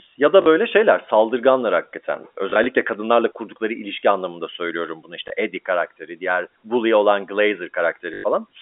ya da böyle şeyler saldırganlar hakikaten. Özellikle kadınlarla kurdukları ilişki anlamında söylüyorum bunu işte Eddie karakteri, diğer bully olan Glazer karakteri falan.